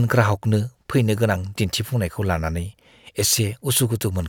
ग्राहकनो फैनोगोनां दिन्थिफुंनायखौ लानानै एसे उसुखुथु